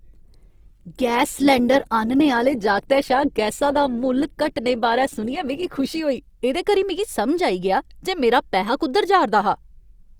Gas cylinder आह्नने आह्‌ले जागतै शा गैसा दा मुल्ल घटने बारै सुनियै मिगी खुशी होई। एह्दे करी मिगी समझ आई गेआ जे मेरा पैहा कुद्धर जा'रदा हा।